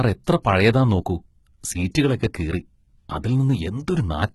എത്ര പഴയതാ നോക്കൂ. സീറ്റുകളൊക്കെ കീറി, അതിൽ നിന്ന് എന്തൊരു നാറ്റാ